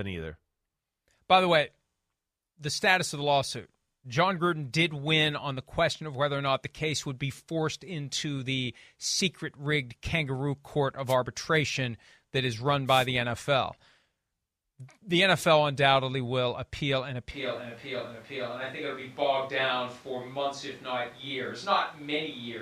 either. By the way, the status of the lawsuit Jon Gruden did win on the question of whether or not the case would be forced into the secret rigged kangaroo court of arbitration that is run by the NFL. The NFL undoubtedly will appeal and appeal and appeal and appeal, and I think it'll be bogged down for months, if not years. Not many years,